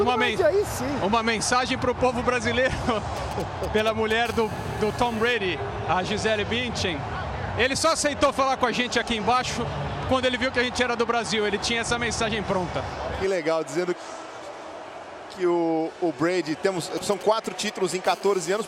uma men- aí sim. Uma mensagem para o povo brasileiro pela mulher do, do Tom Brady, a Gisele Bündchen. Ele só aceitou falar com a gente aqui embaixo quando ele viu que a gente era do Brasil. Ele tinha essa mensagem pronta. Que legal, dizendo que o, o Brady, temos, são quatro títulos em 14 anos,